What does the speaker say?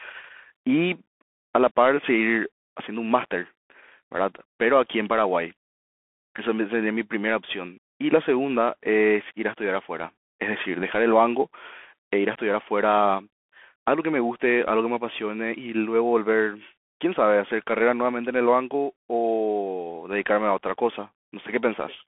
Y a la par seguir haciendo un máster, ¿verdad? Pero aquí en Paraguay. Esa me- sería mi primera opción. Y la segunda es ir a estudiar afuera. Es decir, dejar el banco e ir a estudiar afuera algo que me guste, algo que me apasione y luego volver, quién sabe, a hacer carrera nuevamente en el banco o dedicarme a otra cosa. No sé qué pensás.